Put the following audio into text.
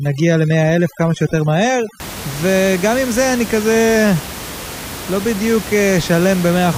נגיע ל-100 אלף כמה שיותר מהר, וגם עם זה אני כזה לא בדיוק אה, שלם ב-100%,